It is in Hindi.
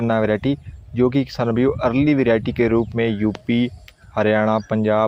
गन्ना वैरायटी जो कि सनबियो अर्ली वेराइटी के रूप में यूपी हरियाणा पंजाब